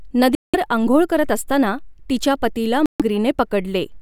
नदीवर आंघोळ करत असताना तिच्या पतीला मगरीने पकडले.